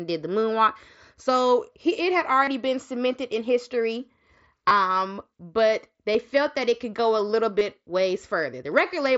did the moonwalk. So he, it had already been cemented in history, um, but they felt that it could go a little bit ways further. The record label